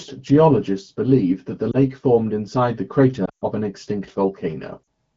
geologists believe that the lake formed inside the crater of an extinct volcano.